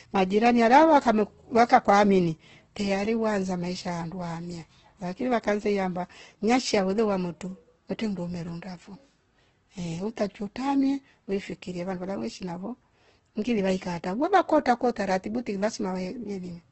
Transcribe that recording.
majirani ara wakameku wakakwamini tayari waanza maisha andwa ahamia lakini wakanze iyamba nshia ule wamotu ute ndo umerunda vo hee utachutamia wefikiria vangu la weshi navo ngiri waika weva kota kwa utaritibu tili lasima we mneli